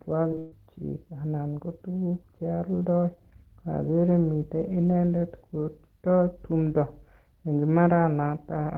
amitwakik nyik anan ko tuguk che alndai agere mitei inendet koistoi tumdo eng imbaret noto